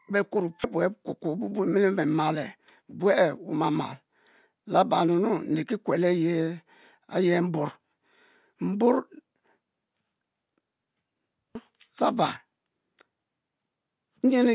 be-kuro wumu e cocoa bu nmilimemale, bue-eh wu-ma'mal, labamu nu nri ki kue le ayi mbou mbou laba nyi